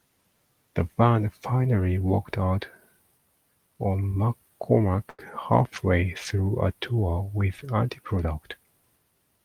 The band finally walked out on McCormack halfway through a tour with AntiProduct.